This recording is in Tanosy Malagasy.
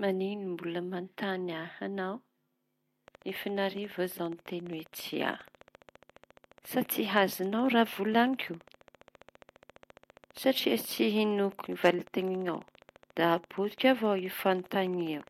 Manino no mbola manotañy ahy añao? Efa n'arivo za miteny hoe tsia sa tsy azonao ra volañiko. Satria tsy hinoko valinteñinao da ampodiko avao i fanontañiako.